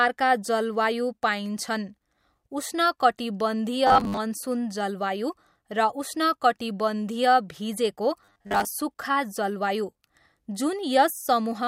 प्रकारका जलवायु पाइन्छन्, उष्णकटिबन्धीय मनसुन जलवायु, र उष्णकटिबन्धीय भिजेको र सुक्खा जलवायु, जुन यस